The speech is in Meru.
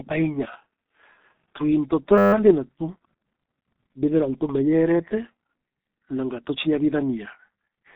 inya, twinto turia ndinata, mbithirwa ntumenyerete na ngatuchiarithania